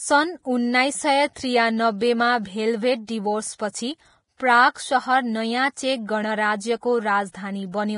सन् उन्नाइस सय त्रियानब्बेमा भेलभेट डिभोर्सपछि प्राग सहर नयाँ चेक गणराज्यको राजधानी बन्यो।